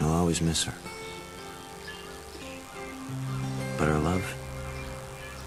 always miss her. But her love